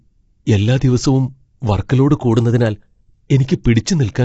എല്ലാ ദിവസവും work load കൂടുന്നതിനാൽ എനിക്ക് പിടിച്ചുനിൽക്കാൻ